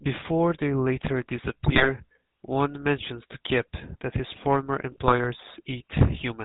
Before they later disappear, one mentions to Kip that his former employers eat humans.